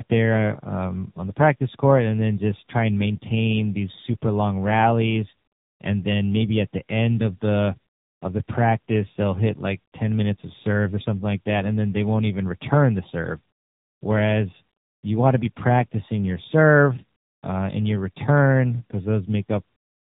there um, on the practice court and then just try and maintain these super long rallies. And then maybe at the end of the of the practice, they'll hit like 10 minutes of serves or something like that, and then they won't even return the serve. Whereas you want to be practicing your serve uh, in your return because those make up